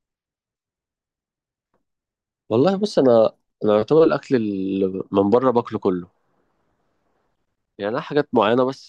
والله بص انا انا يعتبر الاكل اللي من بره باكله كله يعني انا حاجات معينه بس